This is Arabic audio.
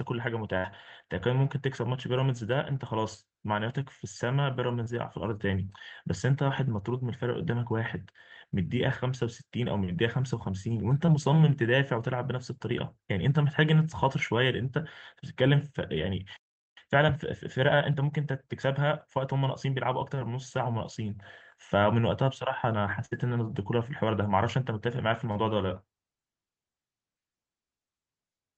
كل حاجه متاحه انت كان ممكن تكسب ماتش بيراميدز ده انت خلاص معنوياتك في السماء بيراميدز يقع في الارض تاني بس انت واحد مطرود من الفرق قدامك واحد من الدقيقه 65 او من الدقيقه 55 وانت مصمم تدافع وتلعب بنفس الطريقه يعني انت محتاج ان تخاطر شويه لان انت بتتكلم في يعني فعلا في في فرقه انت ممكن تت- تكسبها في وقت هم ناقصين بيلعبوا اكتر من نص ساعه هم ناقصين فمن وقتها بصراحه انا حسيت ان انا ضد كولر في الحوار ده معرفش انت متفق معايا في الموضوع ده ولا